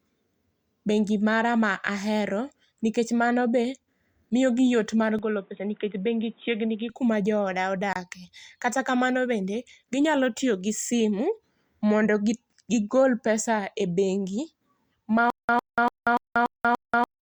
,bengi mara ma ahero nikech mano be miyogi yot mar golo pesa nikech bengi chiegni gi kuma jooda odake. Kata kamano bende ,ginyalo tiyo gi simu mondo gigol pesa e bengi maok